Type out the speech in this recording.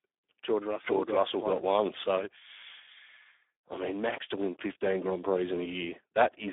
George Russell, George got Russell got one. one. So, I mean, Max to win 15 Grand Prix in a year, that is